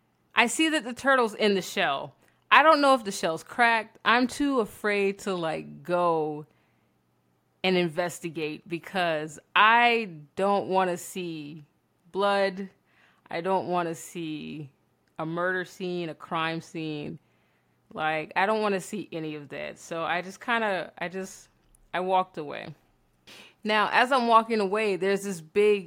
I see that the turtle's in the shell. I don't know if the shell's cracked. I'm too afraid to like go and investigate because I don't want to see blood. I don't want to see a murder scene, a crime scene. Like I don't want to see any of that. So I just kind of I just I walked away. Now, as I'm walking away, there's this big